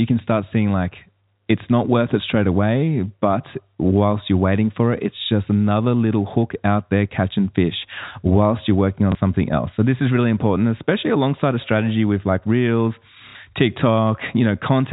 you can start seeing like, it's not worth it straight away, but whilst you're waiting for it, it's just another little hook out there catching fish whilst you're working on something else. So this is really important, especially alongside a strategy with like reels, TikTok, you know, content